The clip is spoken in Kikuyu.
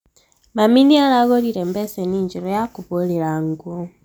Mami nĩaragũrire mbeceni njerũ ya kũhũrĩra nguo